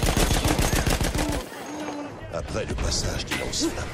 Après le passage des lance-flammes,